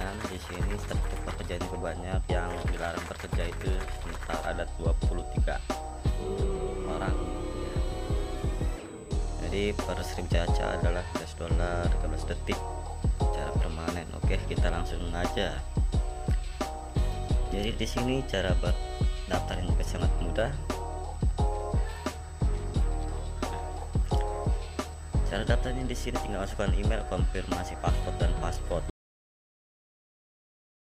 dan di sini terdapat pekerjaan terbanyak yang dilarang bekerja itu sekitar ada 23 orang jadi per stream caca adalah 10 dolar 13 detik cara permanen oke kita langsung aja jadi di sini cara berdaftar ini sangat mudah cara daftarnya di sini tinggal masukkan email konfirmasi paspor dan paspor capcak